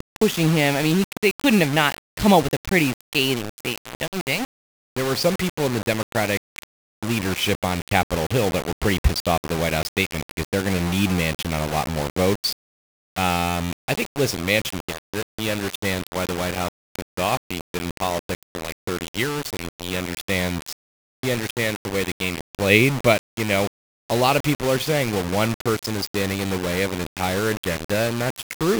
pushing him. I mean, he, they couldn't have not come up with a pretty scathing statement, don't you think? There were some people in the Democratic leadership on Capitol Hill that were pretty pissed off at the White House statement because they're going to need Manchin on a lot more votes. Um, I think, listen, Manchin gets it. He understands why the White House is pissed off. He's been in politics for like 30 years, and he understands he understands the way the game is played. But you know, a lot of people are saying, well, one person is standing in the way of an entire agenda, and that's true.